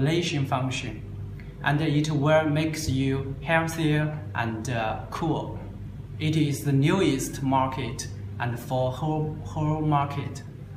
installation function. And it will make you healthier and uh, cool. It is the newest market and for whole, whole market.